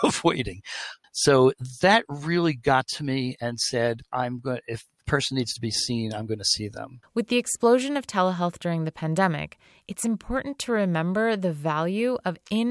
of waiting. So that really got to me and said, I'm going to, if person needs to be seen, I'm going to see them. With the explosion of telehealth during the pandemic, it's important to remember the value of in